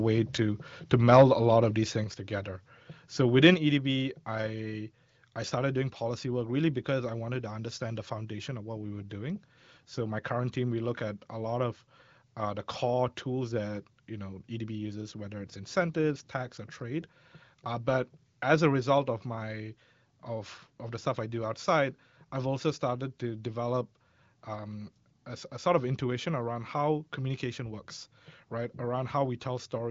way to to meld a lot of these things together. So within EDB, I I started doing policy work really because I wanted to understand the foundation of what we were doing. So my current team, we look at a lot of uh, the core tools that you know EDB uses, whether it's incentives, tax, or trade. Uh, but as a result of my of of the stuff I do outside, I've also started to develop um, a, a, sort of intuition around how communication works, right? Around how we tell stories